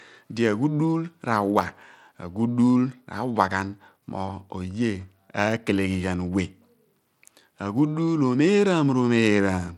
di aghudul r'awa aghuduul ra/wa ghan mo oye aakeleghi ghan we aghuduul omeeraam r'omeeraam